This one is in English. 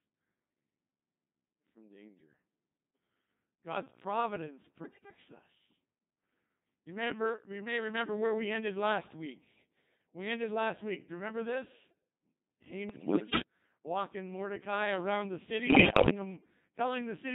from danger. God's providence protects us. Remember, you may remember where we ended last week. We ended last week. Do you remember this? Haman was walking Mordecai around the city, telling him, telling the city